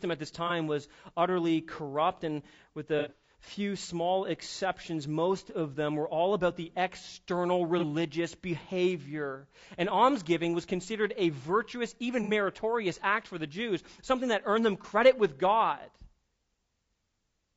at this time was utterly corrupt, and with a few small exceptions, most of them were all about the external religious behavior. And almsgiving was considered a virtuous, even meritorious act for the Jews, something that earned them credit with God.